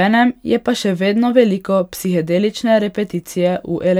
obenem je pa še vedno veliko psihedelične repeticije v